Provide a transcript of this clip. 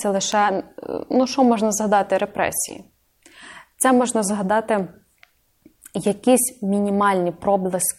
лише е, ну що можна згадати, репресії. Це можна згадати. Якісь мінімальні проблески